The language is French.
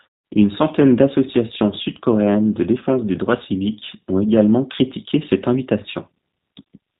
Une centaine d’associations sud-coréennes de défense des droits civiques ont également critiqué cette invitation.